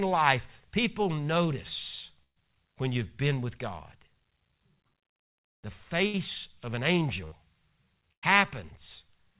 life, people notice when you've been with God. The face of an angel happens